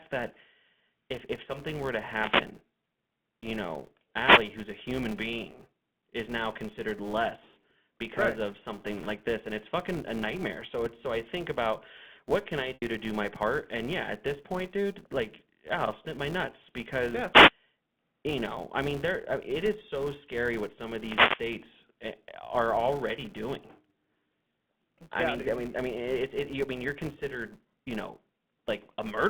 that if if something were to happen, you know, Allie, who's a human being, is now considered less because right. of something like this and it's fucking a nightmare so it's so i think about what can i do to do my part and yeah at this point dude like i'll snip my nuts because yeah. you know i mean there it is so scary what some of these states eh, are already doing yeah, i mean dude. i mean i mean it's it, i mean you're considered you know like a murderer